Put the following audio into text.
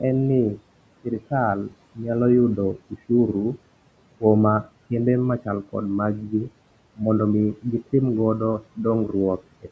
en ni sirkal nyalo yudo ushuru kuom kembe machal kod magi, mondo omi gitim godo dongruok e